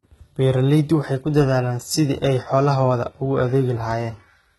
Beeraleydu waxay ku dadaalaan sidii ay xoolahooda ugu adeegi lahaayeen.